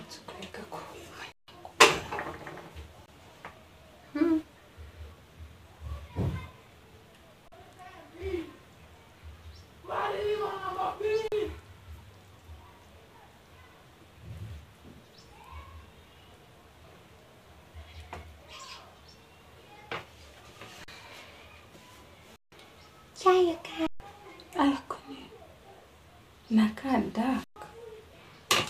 Jaya cat. Ay kuni. Naka dark.